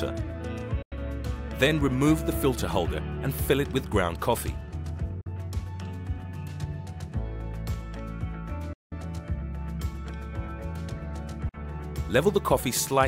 Then remove the filter holder and fill it with ground coffee. Level the coffee slightly